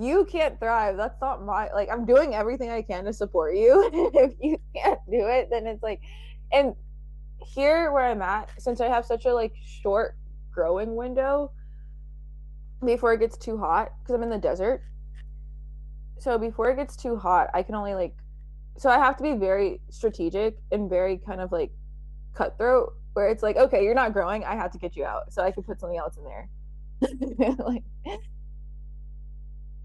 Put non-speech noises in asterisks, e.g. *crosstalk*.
you can't thrive, that's not my like I'm doing everything I can to support you. *laughs* if you can't do it, then it's like and here where I'm at, since I have such a like short growing window before it gets too hot, because I'm in the desert. So before it gets too hot, I can only like so I have to be very strategic and very kind of like cutthroat where it's like, okay, you're not growing, I have to get you out. So I can put something else in there *laughs* like